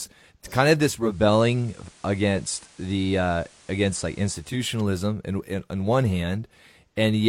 kind of this rebelling against the uh, against like institutionalism in, on one hand, and